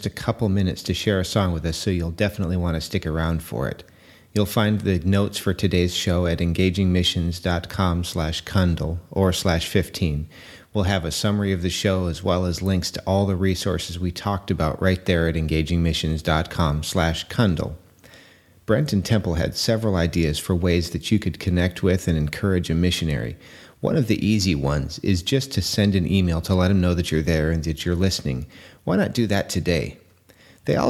a couple minutes to share a song with us, so you'll definitely want to stick around for it. You'll find the notes for today's show at engagingmissions.com slash Cundall or slash 15. We'll have a summary of the show as well as links to all the resources we talked about right there at engagingmissions.com slash Cundall. Brent and Temple had several ideas for ways that you could connect with and encourage a missionary. One of the easy ones is just to send an email to let them know that you're there and that you're listening. Why not do that today? They